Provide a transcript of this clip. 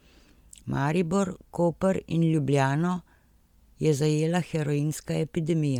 Maribor, Koper in Ljubljano je zajela heroinska epidemija.